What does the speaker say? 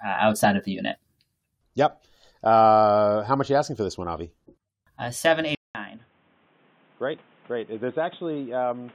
uh, outside of the unit. Yep. Uh, how much are you asking for this one, Avi? Uh, seven eighty nine. Great, great. There's actually um,